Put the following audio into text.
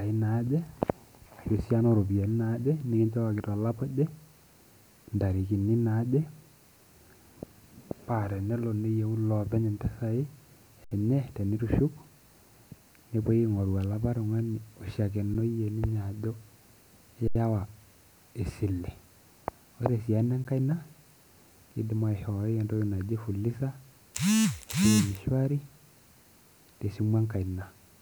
naje, esiana oropiyiani naje nikinchoki tolapa oje, intarikini naaje, pa tenelo neyieu ilopeny impisai enye tenitushuk, nepoi aing'oru olapa tung'ani oishakenoyie ninye ajo iyawa esile. Ore si enenkaina, kidim aishoi entoki naji fuliza, m-shwari, tesimu enkaina.